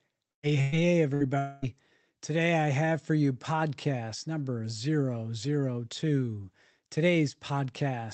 Hey, hey, everybody. Today I have for you podcast number 002. Today's podcast